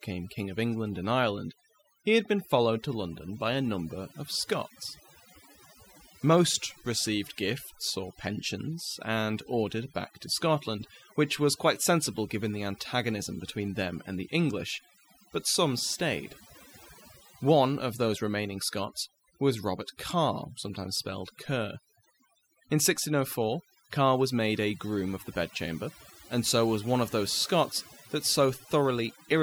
became King of England and Ireland, he had been followed to London by a number of Scots. Most received gifts or pensions and ordered back to Scotland, which was quite sensible given the antagonism between them and the English, but some stayed. One of those remaining Scots was Robert Carr, sometimes spelled Kerr. In 1604, Carr was made a groom of the bedchamber, and so was one of those Scots that so thoroughly